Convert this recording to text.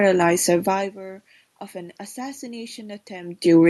paralyzed survivor of an assassination attempt during